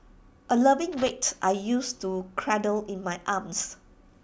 A loving weight I used to cradle in my arms